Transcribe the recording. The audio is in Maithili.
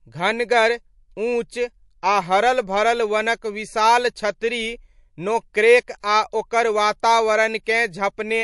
घनगर, ऊँच, आ हरल भरल वनक विशाल छतरी नोक्रेक आ ओकर वातावरणकेँ झँपने